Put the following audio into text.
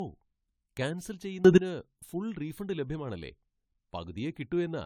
cancel ചെയ്യുന്നതിന് full refund ലഭ്യമാണല്ലേ, പകുതിയേ കിട്ടു എന്നാ